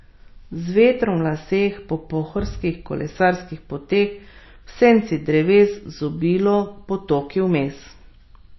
Z vetrom v laseh po pohorskih kolesarskih poteh, v senci dreves, z obilo potoki vmes.